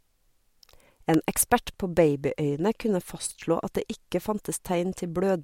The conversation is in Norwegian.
En ekspert på babyøyne kunne fastslå at det ikke fantes tegn til blødning